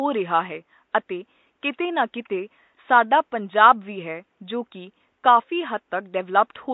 ਹੋ ਰਿਹਾ ਹੈ ਅਤੇ ਕਿਤੇ ਨਾ ਕਿਤੇ ਸਾਡਾ ਪੰਜਾਬ ਵੀ ਹੈ ਜੋ ਕਿ ਕਾਫੀ ਹੱਦ ਤੱਕ ਡੈਵਲਅਪਡ ਹੋ